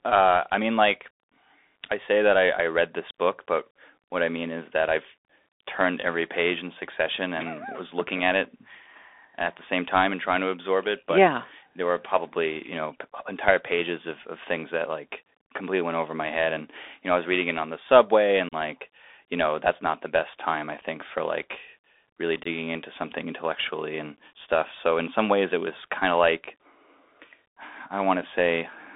uh, I mean, like I say that I, I read this book, but what I mean is that I've turned every page in succession and was looking at it at the same time and trying to absorb it. But yeah. there were probably you know entire pages of, of things that like completely went over my head. And you know I was reading it on the subway and like you know that's not the best time I think for like really digging into something intellectually and stuff. So in some ways it was kind of like I don't want to say